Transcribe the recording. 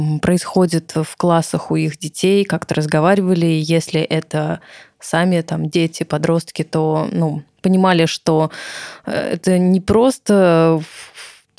происходит в классах у их детей, как-то разговаривали, если это сами там дети, подростки, то, ну, понимали, что э, это не просто э,